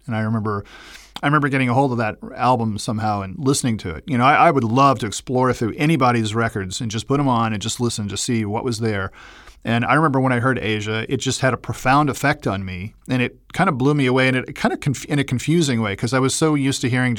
and I remember I remember getting a hold of that album somehow and listening to it. You know, I, I, would love to explore through anybody's records and just put them on and just listen to see what was there. And I remember when I heard Aja, it just had a profound effect on me, and it kind of blew me away, and it kind of conf- in a confusing way because I was so used to hearing